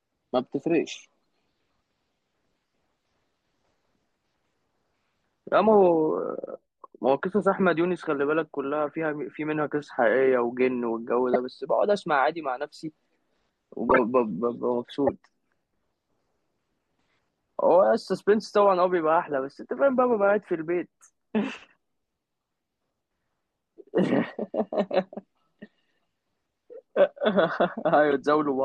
ما بتفرقش لا ما هو ما هو قصص احمد يونس خلي بالك كلها فيها في منها قصص حقيقيه وجن والجو ده بس بقعد اسمع عادي مع نفسي وببقى مبسوط هو السسبنس طبعا اه بيبقى احلى بس انت فاهم بقى ببقى قاعد في البيت ايوه تزاولوا